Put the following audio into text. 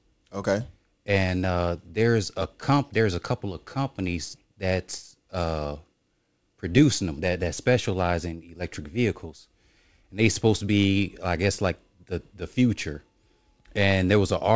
Okay. And uh, there's a comp there's a couple of companies that's uh, producing them that that specialize in electric vehicles, and they supposed to be I guess like the the future. And there was an